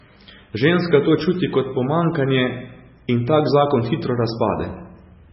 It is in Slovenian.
Ženska to čuti kot pomanjkanje in tak zakon hitro razpade.